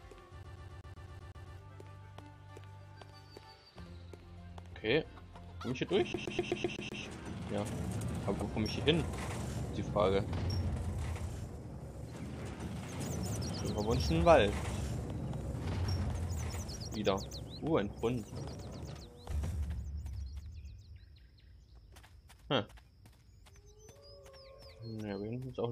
Okay. Komme ich hier durch? Ja. Aber komme ich hier hin? Ist Die Frage. So, haben uns einen Wald. Wieder. Uh, ein Brunnen. Hm. Ja, wir hinten ist auch